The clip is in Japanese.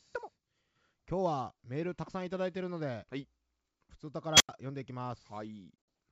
今日はメールたくさんいただいてるので、はい、普通歌か読んでいきますはい